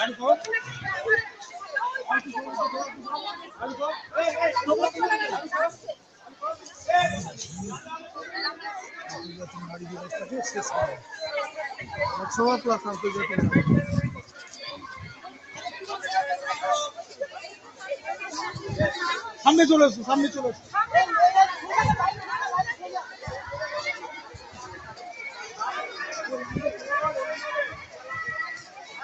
আন্তর্জাতিক নারী দিবসটাকে শেষ করা লোকসভা প্লাস আন্তর্জাতিক সামনে চলে এসো সামনে চলে এসো